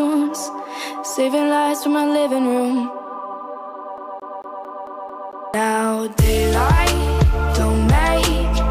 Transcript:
saving lives from my living room. Now daylight.